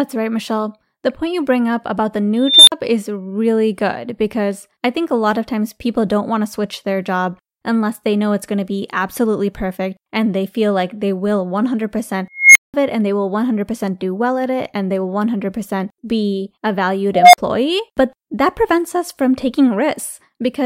That's right, Michelle. The point you bring up about the new is really good because I think a lot of times people don't want to switch their job unless they know it's going to be absolutely perfect and they feel like they will 100% it and they will 100% do well at it and they will 100% be a valued employee. But that prevents us from taking risks because